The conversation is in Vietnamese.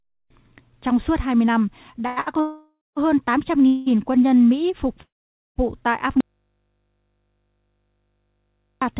trong suốt 20 năm, đã có hơn 800.000 quân nhân Mỹ phục vụ tại Afghanistan, đa thế